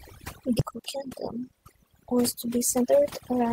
Political Kingdom was to be centered